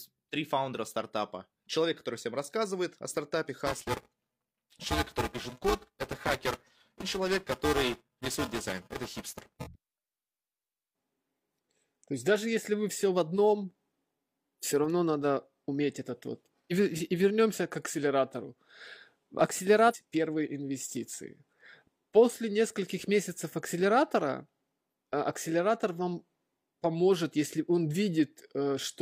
три фаундера стартапа. Человек, который всем рассказывает о стартапе, хаслер. Человек, который пишет код, это хакер. И человек, который рисует дизайн, это хипстер. То есть даже если вы все в одном, все равно надо уметь этот вот. И, и вернемся к акселератору. Акселератор первые инвестиции. После нескольких месяцев акселератора, а, акселератор вам поможет, если он видит, э, что